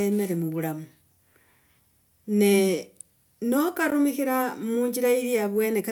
nalemire muvulamu. Ne nokarumikha muinjili ili avwene kata